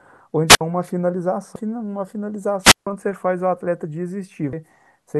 ou então uma finalização. fina- uma finalização quando você faz o atleta desistir, você, sei